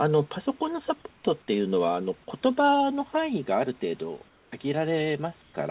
あ、あの、パソコンのサポートっていうのは、あの、言葉の範囲がある程度限られますか